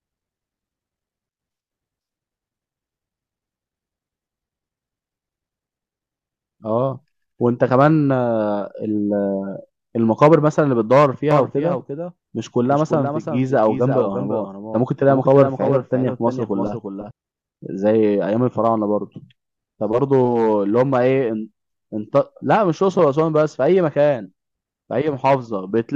اه وانت كمان آه، ال- المقابر مثلا اللي بتدور فيها وكده مش كلها مثلا في الجيزة او جنب الاهرامات انت ممكن تلاقي مقابر في حتت تانية في مصر كلها زي ايام الفراعنة برضو فبرضو اللي هم ايه ان... انت... لا مش الاقصر واسوان بس في اي مكان في اي محافظة بتلاقي